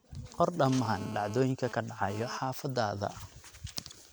qor dhammaan dhacdooyinka ka dhacaya xaafadda